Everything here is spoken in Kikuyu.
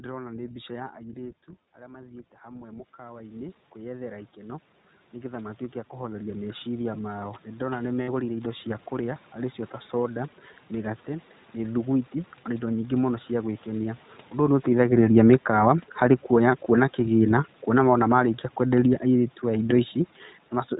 ndĩrona nĩ mbica ya airĩtu arĩa mathiĩte hamwe mũkawa -inĩ kwĩyethĩra ikeno, nĩgetha matwĩke akũhoreria meciria mao. Nĩ ndona nĩ megũrĩire indo ciao cia kũrĩa arĩcio ta soda mĩgate, mĩthigwiti, na indo nyingĩ mũno cia gwĩkenia. Ũndũ nĩ ũteithagĩrĩria mĩkawa harĩ kuona kĩgĩna no marĩkia kwenderia airĩtu indo ici nĩ